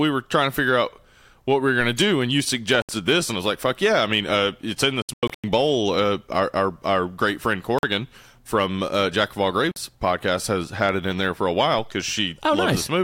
we were trying to figure out what we are gonna do, and you suggested this, and I was like, "Fuck yeah!" I mean, uh, it's in the smoking bowl. Uh, our, our, our great friend Corrigan from uh, Jack of All Graves podcast has had it in there for a while because she oh, loves nice. this movie.